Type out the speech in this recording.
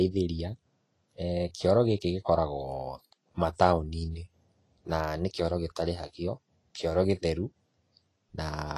gwĩteithĩria. Kĩoro gĩkĩ gĩkoragwo mataũni-inĩ na nĩ kĩoro gĩtarĩhagio, kĩoro gĩtheru na